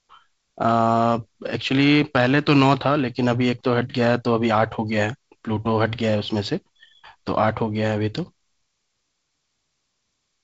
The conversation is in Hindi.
एक्चुअली पहले तो नौ था लेकिन अभी एक तो हट गया है तो अभी आठ हो गया है प्लूटो हट गया है उसमें से तो आठ हो गया है अभी तो